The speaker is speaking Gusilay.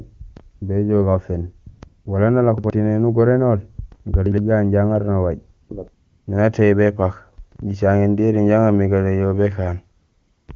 béjoow gaféén. Wala nalako tiin éni ugorénol, galééj ga inja aŋaar nawaaj miin atééy bépak, jicaŋéén déré inja aŋarmé galéjool békaan.